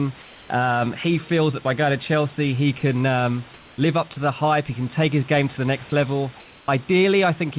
Um, he feels that by going to Chelsea, he can um, live up to the hype. He can take his game to the next level. Ideally, I think he